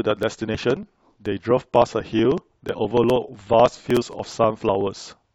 their destination they drove past A hill that overlooked vast fields of sunflowers